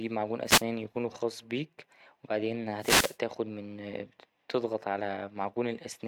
تجيب معجون أسنان يكون خاص بيك وبعدين هتبدأ تاخد من ـ تضغط على معجون الأسنان